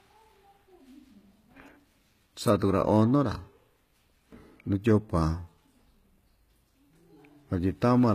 sa'a tuku‑ra ono‑ra nu tyi'o paan sotyi ta'an maa‑ra